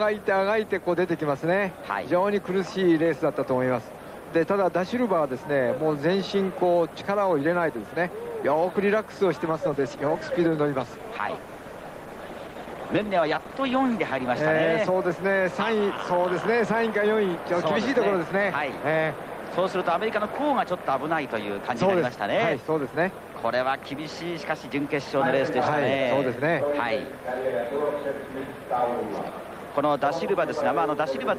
がいてあがいてこう出てきますね、はい、非常に苦しいレースだったと思いますでただダシルバはですねもう全身こう力を入れないとですねよくリラックスをしてますのでよくスピードに乗りますはいメンネはやっと4位で入りましたね、えー、そうですね3位そうですね3位か4位ちょっと厳しいところですね、ね、はい、えー、そうするとアメリカのコーがちょっと危ないという感じになりましたねはいそうですねこれは厳しいしかし準決勝のレースでしたね、はい、そうですねはいこのダシルバですが、まあ、あのダシルバと